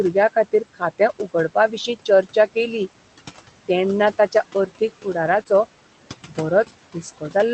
भुरग्याखातीर खातें उगडपाविशीं चर्चा केली, तेन्ना ताच्या अर्थीक फुडाराचो बरोच हुसको जाल्लो